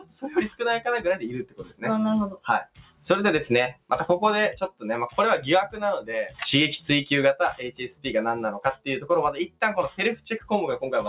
ょっとそれより少ないかなぐらいでいるってことですねなるほどはいそれでですねまたここでちょっとね、まあ、これは疑惑なので刺激追求型 HSP が何なのかっていうところをまず一旦このセルフチェック項目が今回